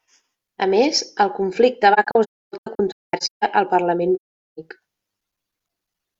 A més, el conflicte va causar molta controvèrsia al parlament britànic.